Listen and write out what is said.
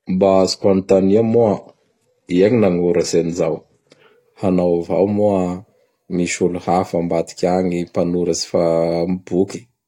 Mba azoko agnotania moa ia gny nanoratsy an'izao? Hanao avao moa? misy olo hafa ambadiky agny mpanoratsy fa am boky